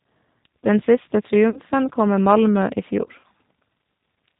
Den siste triumfen kom med Malmö i fjor.